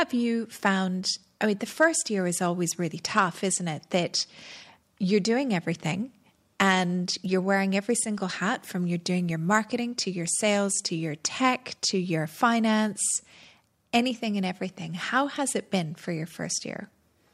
you found? I mean, the first year is always really tough, isn't it? That you're doing everything and you're wearing every single hat from you're doing your marketing to your sales to your tech to your finance, anything and everything. How has it been for your first year?